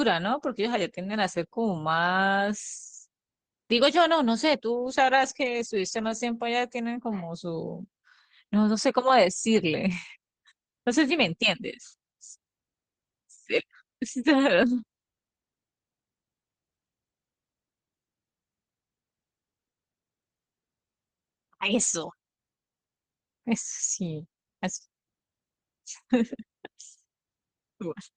¿no? Porque ellos allá tienden a ser como más, digo yo, no, no sé, tú sabrás que estuviste más tiempo allá, tienen como su, no, no sé cómo decirle, no sé si me entiendes. Sí. Sí, A Eso, eso sí. Así.